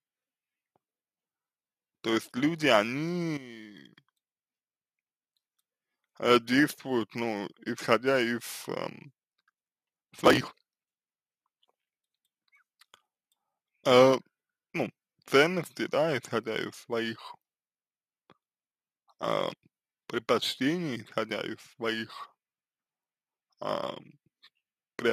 То есть люди, они э, действуют, ну, исходя из эм, своих, э, ну, ценностей, да, исходя из своих э, предпочтений, исходя из своих э,